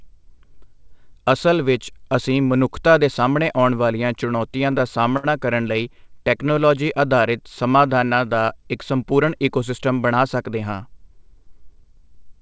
ਅਸਲ ਵਿੱਚ, ਅਸੀਂ ਮਨੁੱਖਤਾ ਦੇ ਸਾਹਮਣੇ ਆਉਣ ਵਾਲੀਆਂ ਚੁਣੌਤੀਆਂ ਦਾ ਸਾਹਮਣਾ ਕਰਨ ਲਈ ਟੈਕਨੋਲੋਜੀ ਅਧਾਰਿਤ ਸਮਾਧਾਨਾਂ ਦਾ ਇੱਕ ਸੰਪੂਰਣ ਈਕੋਸਿਸਟਮ ਬਣਾ ਸਕਦੇ ਹਾਂ।